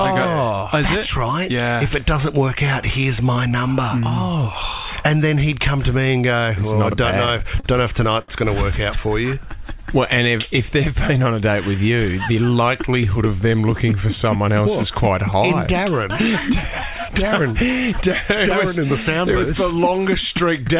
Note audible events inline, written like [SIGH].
go, oh, that's it? right. Yeah, if it doesn't work out, here's my number. Mm. Oh, and then he'd come to me and go, well, I don't bad. know, don't know if tonight's going to work out for you. Well, and if, if they've been on a date with you, the likelihood of them looking for someone else is quite high. In [LAUGHS] Darren. Darren. Darren, Darren was, in the sound It was the longest streak